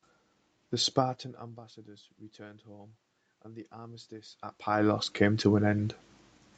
The Spartan ambassadors returned home, and the armistice at Pylos came to an end.